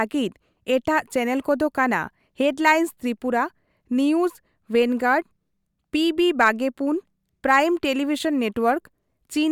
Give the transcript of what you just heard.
ᱞᱟᱹᱜᱤᱫ ᱮᱴᱟᱜ ᱪᱮᱱᱮᱞ ᱠᱚᱫᱚ ᱠᱟᱱᱟ ᱦᱮᱰᱞᱟᱭᱤᱱᱥ ᱛᱨᱤᱯᱩᱨᱟ, ᱱᱤᱭᱩᱡᱽ ᱵᱷᱮᱱᱜᱟᱨᱰ, ᱯᱤᱵᱤ ᱵᱟᱜᱮᱯᱩᱱ, ᱯᱨᱟᱭᱤᱢ ᱴᱮᱞᱤᱵᱤᱥᱚᱱ ᱱᱮᱴᱣᱟᱨᱠ, ᱪᱤᱱᱤ